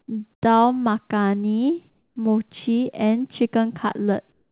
Dal Makhani Mochi and Chicken Cutlet